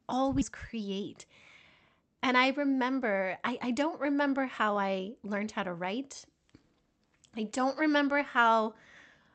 all we was create. And I remember, I, I don't remember how I learned how to write. I don't remember how